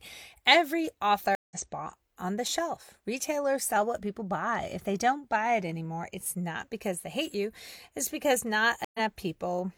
every author spot on the shelf. Retailers sell what people buy. If they don't buy it anymore, it's not because they hate you, it's because not enough people